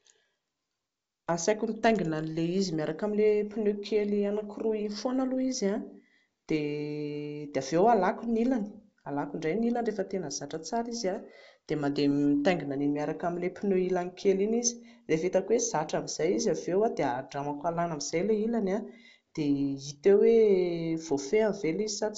Asaiko mitaingina an'ilay izy miaraka amin'ilay pneu kely anankiroa iny foana aloha izy, dia avy eo alàko indray ny ilany rehefa tena zatra tsara izy dia mandeha mitaingina miaraka amin'iny pneu ilany kely iny izy, rehefa hitako hoe zatra amin'izay izy avy eo dia andramako alàna amin'izay ilay ilany dia hita eo hoe voafehiny ve ilay izy sa